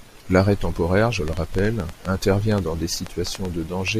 L’arrêt temporaire, je le rappelle, intervient dans des situations de danger